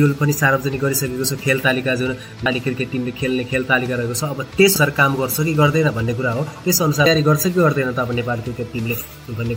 पनि सार्वजनिक गरिसकेको छ खेल तालिका जुन नेपाली क्रिकेट टिमले खेल्ने खेल तालिका रहेको छ अब त्यसअनुसार काम गर्छ कि गर्दैन भन्ने कुरा हो त्यसअनुसार तयारी गर्छ कि गर्दैन त अब नेपाली क्रिकेट टिमले भन्ने